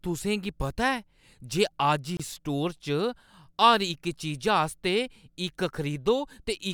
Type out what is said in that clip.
तुसें गी पता ऐ जे अज्ज इस स्टोर च हर इक चीजा आस्तै इक खरीदो ते